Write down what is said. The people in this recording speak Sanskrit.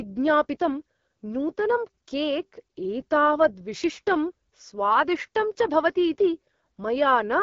विज्ञापितं नूतनं केक् एतावत् विशिष्टं, स्वादिष्टं च भवतीति मया न